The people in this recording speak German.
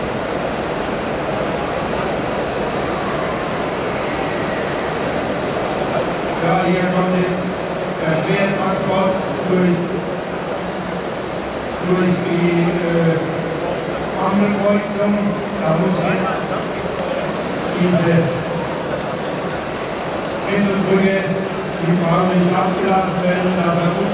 Ja, hier kommt jetzt der Schwertransport durch, durch die äh, Ampelkreuzung. Da muss jetzt diese Kesselbrücke, die braucht nicht abgelassen werden, dass er unter